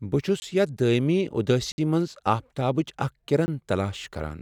بہٕ چُھس یتھ دٲیمی ادٲسی منٛز آفتابٕچ اکھ کرن تلاش کران۔